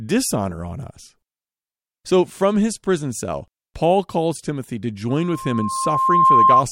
dishonor on us. So, from his prison cell, Paul calls Timothy to join with him in suffering for the gospel